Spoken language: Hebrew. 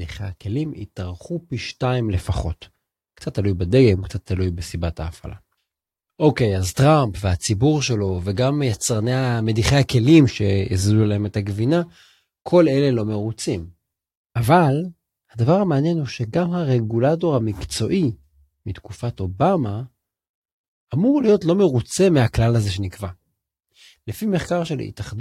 מדיחי הכלים התארכו פי שתיים לפחות. קצת תלוי בדגם, קצת תלוי בסיבת ההפעלה. אוקיי, אז טראמפ והציבור שלו, וגם יצרני מדיחי הכלים שהזלו להם את הגבינה, כל אלה לא מרוצים. אבל הדבר המעניין הוא שגם הרגולטור המקצועי מתקופת אובמה אמור להיות לא מרוצה מהכלל הזה שנקבע. לפי מחקר של התאחדות